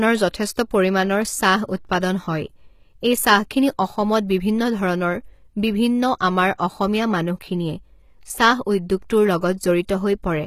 যথেষ্ট পৰিমাণৰ চাহ উৎপাদন হয় এই চাহখিনি অসমত বিভিন্নধৰণৰ বিভিন্ন আমাৰ অসমীয়া মানুহখিনিয়ে চাহ উদ্যোগটোৰ লগত জড়িত হৈ পৰে।